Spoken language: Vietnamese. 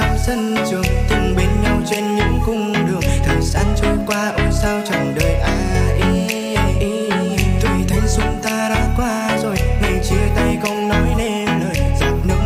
khắp sân trường tình